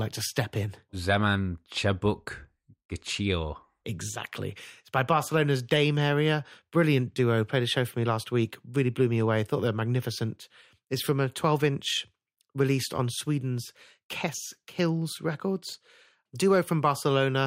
like to step in? Zaman Chabuk Gachio. Exactly. It's by Barcelona's Dame Area. Brilliant duo. Played a show for me last week. Really blew me away. Thought they were magnificent. It's from a 12 inch released on Sweden's Kess Kills Records duo from Barcelona.